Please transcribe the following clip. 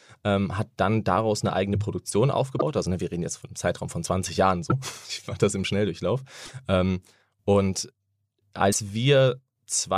ähm, hat dann daraus eine eigene Produktion aufgebaut. Also ne, wir reden jetzt von einem Zeitraum von 20 Jahren so. Ich mache das im Schnelldurchlauf. Ähm, und als wir